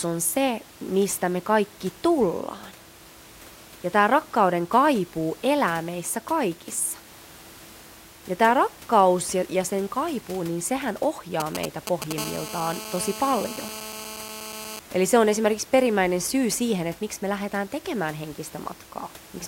on se, mistä me kaikki tullaan. Ja tämä rakkauden kaipuu elää meissä kaikissa. Ja tämä rakkaus ja, ja sen kaipuu, niin sehän ohjaa meitä pohjimmiltaan tosi paljon. Eli se on esimerkiksi perimmäinen syy siihen, että miksi me lähdetään tekemään henkistä matkaa, miksi